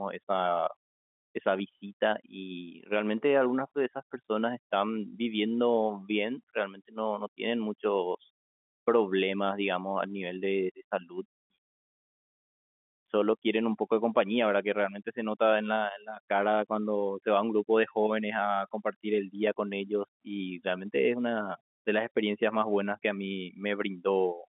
esa, esa visita y realmente algunas de esas personas están viviendo bien, realmente no, no tienen muchos problemas, digamos, a nivel de, de salud solo quieren un poco de compañía, ¿verdad? Que realmente se nota en la, en la cara cuando se va un grupo de jóvenes a compartir el día con ellos y realmente es una de las experiencias más buenas que a mí me brindó